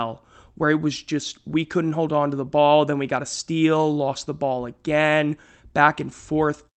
hell. Where it was just, we couldn't hold on to the ball. Then we got a steal, lost the ball again back and forth